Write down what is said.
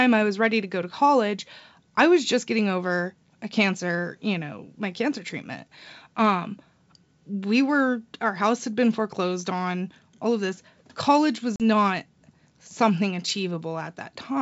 I was ready to go to college, I was just getting over a cancer, you know, my cancer treatment. Um, we were, our house had been foreclosed on, all of this. College was not something achievable at that